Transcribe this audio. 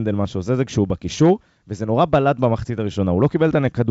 גנדלמן שעושה את זה כשהוא בקישור, וזה נורא בלט במחצית הראשונה. הוא לא קיבל את הכדורים